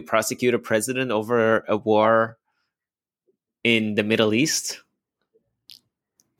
Prosecute a president over a war in the Middle East?